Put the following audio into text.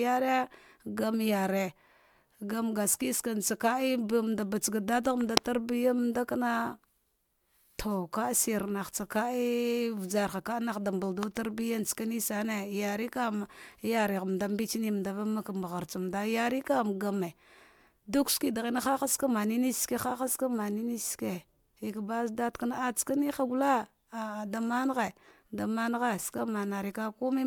yare gana yari gan ngashika ka ie, banda ba tsa dadagh manda ta biyamanda ana to kashir natsa la ei ujarha kanaghesa gandu transiya salema sare. yani kam mbada mbetsemandava maka ma hardthsama da. yer am sume dukshi dahia nana hahasi netsa ske, az dadakana eh skeneha gule ah damangi managhe skamanrika kume